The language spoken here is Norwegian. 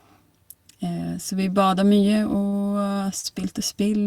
Så vi bada mye og spilte spill